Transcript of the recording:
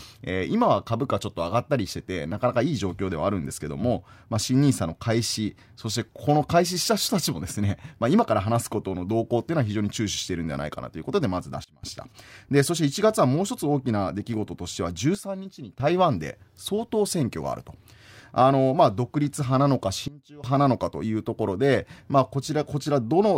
えー、今は株価ちょっと上がったりしててなかなかいい状況ではあるんですけども、まあ、新 n i s の開始そしてこの開始した人たちもですね、まあ、今から話すことの動向っていうのは非常に注視しているんではないかなということでまず出しましたでそして1月はもう一つ大きな出来事としては13日に台湾で総統選挙があると。あのまあ、独立派なのか親中派なのかというところで、まあ、こちらこちらどの